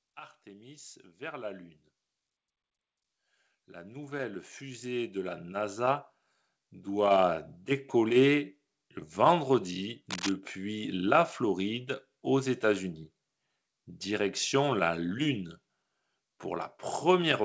Artemis vers la Lune. La nouvelle fusée de la NASA doit décoller vendredi depuis la Floride aux États-Unis, direction la Lune, pour la première